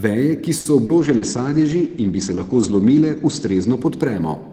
Veje, ki so obložene s sadeži in bi se lahko zlomile, ustrezno podpremo.